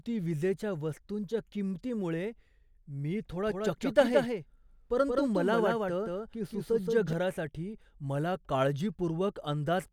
विजेच्या वस्तूंच्या किंमतीमुळे मी थोडा चकीत आहे, परंतु मला वाटतं की सुसज्ज घरासाठी मला काळजीपूर्वक अंदाजपत्रक